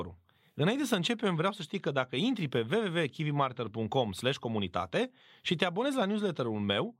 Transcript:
Doru. Înainte să începem, vreau să știi că dacă intri pe www.kivimarter.com comunitate și te abonezi la newsletterul meu,